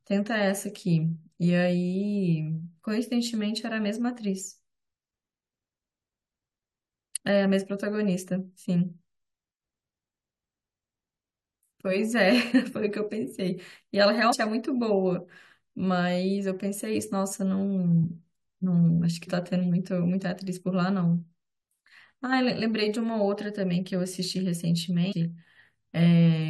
tenta essa aqui". E aí, coincidentemente, era a mesma atriz. É, a mesma protagonista, sim. Pois é, foi o que eu pensei. E ela realmente é muito boa, mas eu pensei isso, nossa, não, não, acho que tá tendo muito, muita atriz por lá, não. Ah, le- lembrei de uma outra também que eu assisti recentemente, é